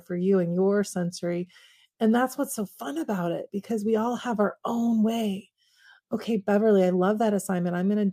for you and your sensory and that's what's so fun about it because we all have our own way okay beverly i love that assignment i'm going to